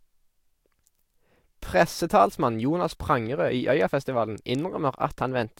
Pressetalsmann Jonas Prangerød i Øyafestivalen innrømmer at han ventet